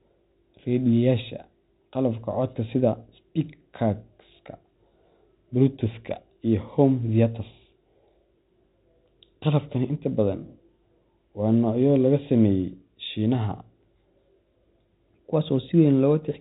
raadiyeyaasha, iyo qalabka codka sida speakerska bluetoothka iyo home theatres. Qalabkani inta badan waa noocyo laga sameeyay Shiinaha, kuwaas oo si weyn looga